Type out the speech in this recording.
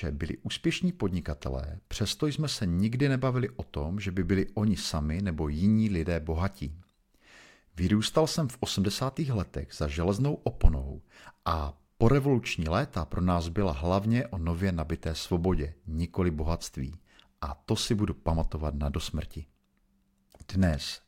byli úspěšní podnikatelé, přesto jsme se nikdy nebavili o tom, že by byli oni sami nebo jiní lidé bohatí. Vyrůstal jsem v 80. letech za železnou oponou a po revoluční léta pro nás byla hlavně o nově nabité svobodě, nikoli bohatství. A to si budu pamatovat na dosmrti. Dnes